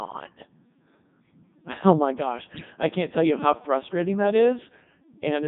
gone. Oh my gosh, I can't tell you how frustrating that is. And